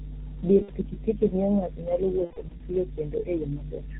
Diro piki piki miyo ng'ato nyalo wuotho mapiyo kendo e yo maber.